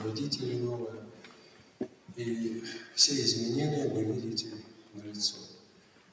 руководители новые, и все изменения вы видите на лицо.